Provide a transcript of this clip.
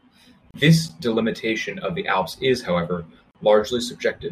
This delimitation of the Alps is, however, largely subjective